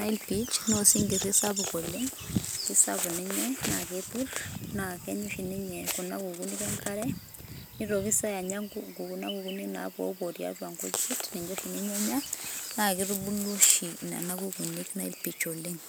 nile perch na osinkiri sapuk oleng kisapuk ninye na kepirr na kenya ninye kuna kukuni enkare nitoki si anya ,kuna kukuni napuo puo tiatua kujit, niche oshi ninye enya naa kitabulu oshi nena kukuni nile perch oleng.